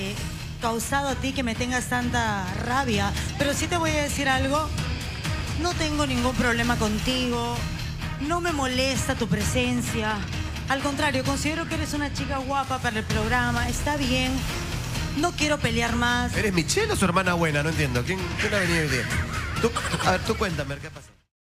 causado a ti que me tengas tanta rabia, pero sí te voy a decir algo, no tengo ningún problema contigo, no me molesta tu presencia, al contrario, considero que eres una chica guapa para el programa, está bien, no quiero pelear más. ¿Eres Michelle o su hermana buena? No entiendo, ¿quién, ha venido hoy día? Tú, a ver, tú cuéntame, ¿qué pasado. Yo